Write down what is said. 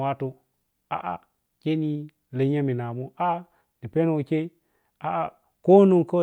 wattu a’a khemina, lenyamu minamuh a’a ni penoh khei a’a kho non khei